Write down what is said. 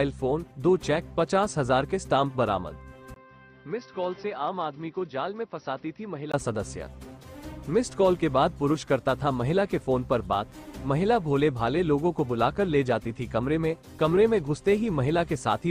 phone दो check पचास हजार के स्टाम्प बरामद मिस्ड कॉल से आम आदमी को जाल में फंसाती थी महिला सदस्य मिस्ड कॉल के बाद पुरुष करता था महिला के फोन पर बात महिला भोले भाले लोगों को बुलाकर ले जाती थी कमरे में कमरे में घुसते ही महिला के साथी